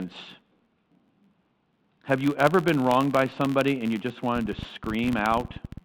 Have you ever been wronged by somebody and you just wanted to scream out,